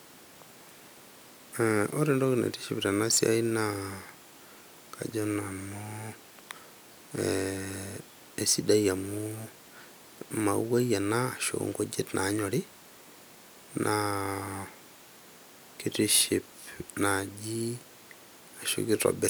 Mh,ore entoki naitiship tena siai e kajo nanu emaua ena ashuaa inkujit nanyor naa kitiship naji ashu kitobir